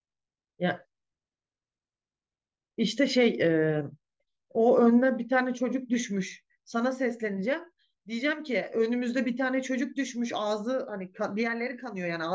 Ya işte şey e, o önüne bir tane çocuk düşmüş. Sana sesleneceğim. Diyeceğim ki önümüzde bir tane çocuk düşmüş. Ağzı hani ka- diğerleri kanıyor yani